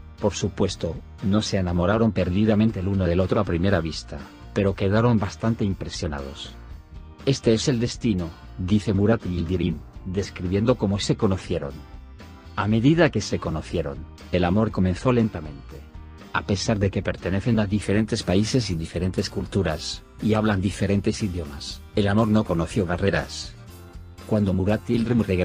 Por supuesto, no se enamoraron perdidamente el uno del otro a primera vista, pero quedaron bastante impresionados. Este es el destino, dice Murat Dirim, describiendo cómo se conocieron. A medida que se conocieron, el amor comenzó lentamente. A pesar de que pertenecen a diferentes países y diferentes culturas, y hablan diferentes idiomas, el amor no conoció barreras. Cuando Murat